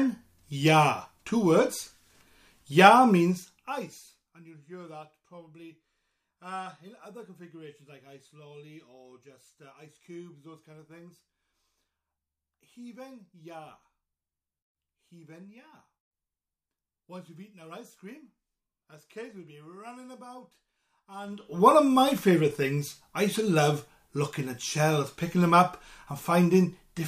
iâ. Two words. Ya means ice, and you'll hear that probably uh, in other configurations like ice lolly or just uh, ice cubes, those kind of things. Hufen iâ Hufen iâ. Once we've eaten our ice cream, as kids we'd be running about. And one of my favourite things, I used to love looking at shells, picking them up and finding